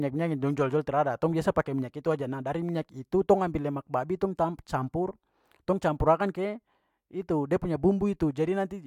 minyak-minyak yang dong jual-jual, trada. Tong biasa pake minyak itu aja. Nah, dari minyak itu tong ambil lemak babi, tong campur- tong campur akan ke dia punya bumbu itu. Jadi nanti